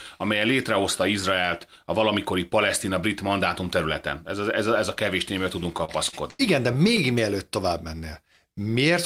amely létrehozta Izraelt a valamikori palesztina brit mandátum területen. Ez a, ez a, ez a kevés tény, tudunk kapaszkodni. Igen, de még mielőtt tovább mennél. Miért